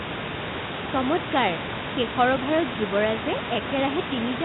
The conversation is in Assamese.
চমৎকাৰ! শেষৰ অভাৰত যুৱৰাজে একেৰাহে তিনিটা